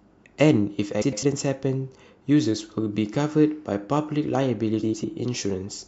and if accidents happen users will be covered by public liability insurance